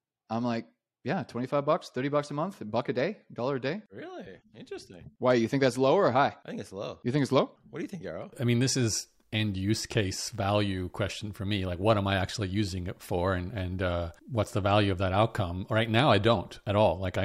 I'm like, yeah, 25 bucks, 30 bucks a month, a buck a day, dollar a day. Really? Interesting. Why you think that's low or high? I think it's low. You think it's low? What do you think, Yaro? I mean, this is end use case value question for me like what am i actually using it for and and uh, what's the value of that outcome right now i don't at all like i